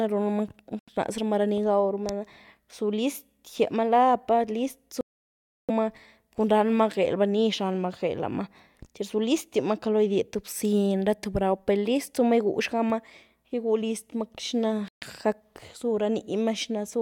rúnramaa, rnazramaa ni gauramaa, rzú liztiamaa lapa list' zumaa cun ranmaa gwuel, cun nizh ranmaa gwuel lamaa, chi rzu liztiamaa caló idié tïé bziny, tïé brau, per list' zumaa igwuezhamaa, igwué list'maa xina gac' zuranímaa, xina zú